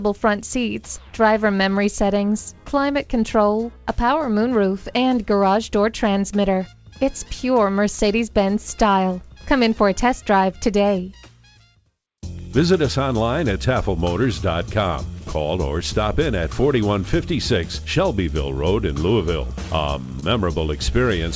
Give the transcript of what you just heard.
front seats, driver memory settings, climate control, a power moonroof, and garage door transmitter. It's pure Mercedes Benz style. Come in for a test drive today. Visit us online at tafelmotors.com. Call or stop in at 4156 Shelbyville Road in Louisville. A memorable experience